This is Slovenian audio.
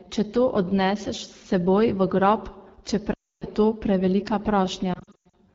če to odneseš s seboj v grob, čeprav to prevelika prošnja.